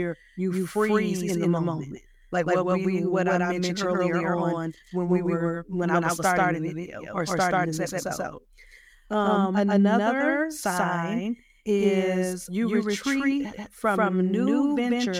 you're you freeze in the moment. Like what we what I mentioned earlier on when we were when I was starting the video or starting this episode. Um, another sign is you retreat from new